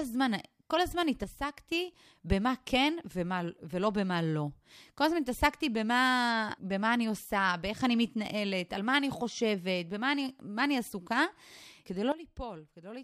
הזמן, כל הזמן התעסקתי במה כן ומה, ולא במה לא. כל הזמן התעסקתי במה, במה אני עושה, באיך אני מתנהלת, על מה אני חושבת, במה אני, אני עסוקה, כדי לא ליפול, כדי לא